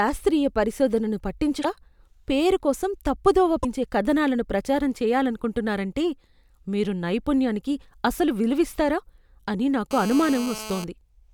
శాస్త్రీయ పరిశోధనను పట్టించుకోకుండా, పేరు కోసం తప్పుదోవ పట్టించే కథనాలను ప్రచారం చేయాలనుకుంటున్నారంటే, మీరు నైపుణ్యానికి అసలు విలువిస్తారా అని నాకు అనుమానం వస్తోంది.